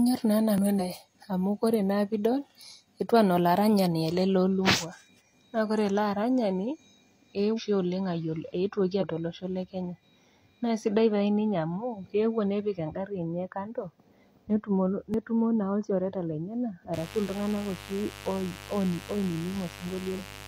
Kanyor na nanu enabae amu ore peidol etiu anaa olaranyani ele lolumbwa na ore elearanyani ewuo oshi oleng eetuoki tolosho le Kenya ,nasidai taa ninye amu keewuo nepik engari enye kando netumo naa olchoreta lenyenak arashu a ltunganak oshi o o oininig osinkolio lenye,